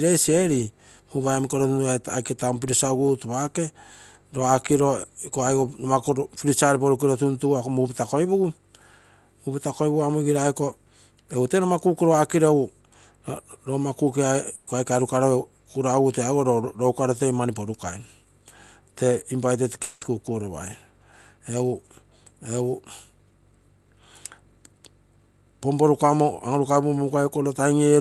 rogakiro redi enio egu taa time patakoipugu egu tee rogomma cooki gai parokengu iko tamu arukaro toi rouporukai te invited kukuropai egu pomporukamo time